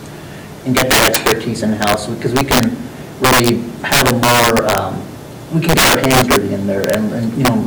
and get that expertise in-house because we can really have a more um, we can get our hands dirty in there and, and you know,